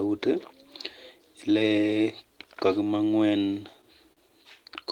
eut i lekakimong'u en